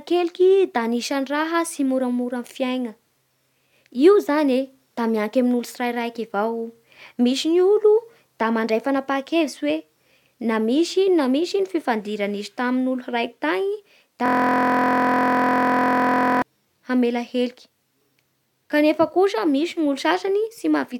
famelan-keloky da anisan'ny raha tsy moramora amin'ny fiaina. Io zany e da mianky amin'ny olo tsirairaiky avao io, misy ny olo da mandray fanapaha-kevitsy hoe na misy ino na misy ino ny fifandira nisy tamin'ny olo raiky tany da hamela heloky, kanefa kosa misy ny olo sasany tsy mahavita